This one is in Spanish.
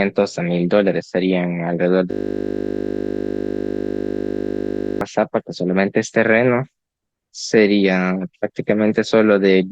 500 a 1000 dólares, serían alrededor de WhatsApp, que solamente es terreno, sería prácticamente solo de